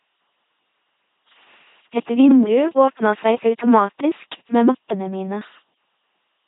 Et vindu åpner seg automatisk med mappene mine.